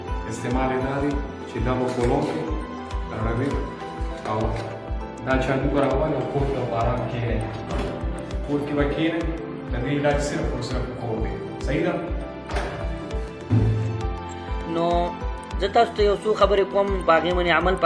استعمال نه دی چې دا مو کولم راوي او دا چالو کراوه نو کور ته آرام کې کور کې وکینه د دې علاج صرف او صرف کور دی صحیح ده نو زه تاسو ته یو څو خبرې کوم باغې منې عمل